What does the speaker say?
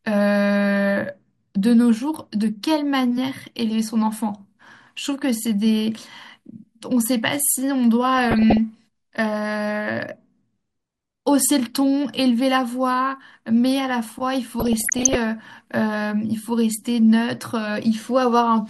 euh, de nos jours, de quelle manière élever son enfant? Je trouve que c'est des... On ne sait pas si on doit... euh, euh, hausser le ton, élever la voix, mais à la fois il faut rester, euh, euh, il faut rester neutre, euh, il faut avoir un